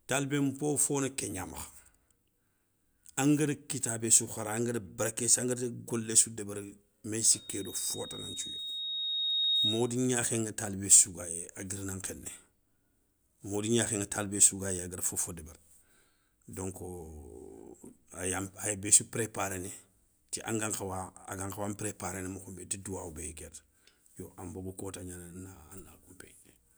talibé npofona ké gna makha, angara kitabé sou khara angara barké sou khara angara golé sou débéri meyssi ké do fotana nthiou. Mody gnaakhé ŋa talibé sou gayé a guiri nan khéné, mody gnaakhé ŋa talibé sou gayé a gara fofo débéri. Donko ayi an ayi béssou préparéné, ti anga nkhawa aga nkhawa préparéné mokho bé ti douwawo béya kéta, yo an bogou kota gnani ana ana kou npéyindi.